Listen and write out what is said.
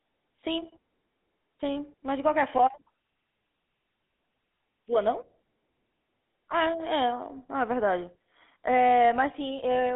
sim, sim. Mas de qualquer forma, do anão? Ah, é, ah, é verdade. É, mas sim, eu,